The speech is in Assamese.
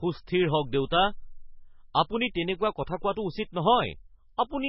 সুস্থিৰ হওক দেউতা। আপুনি তেনেকুৱা কথা কোৱাটো উচিত নহয়। আপুনি